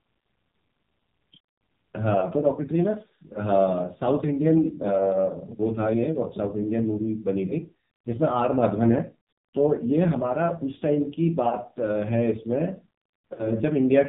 हाँ तो डॉक्यूमेंट्री ना हाँ साउथ इंडियन वो था ये साउथ इंडियन मूवी बनी थी जिसमें आर माधवन है तो ये हमारा उस टाइम की बात अ, है इसमें जब इंडिया